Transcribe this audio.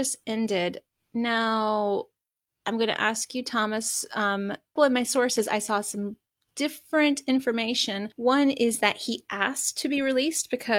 ended. Now, I'm going to ask you, Thomas. Um, well, in my sources, I saw some different information. One is that he asked to be released because